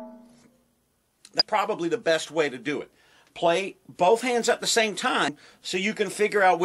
that probably the best way to do it. Play both hands at the same time so you can figure out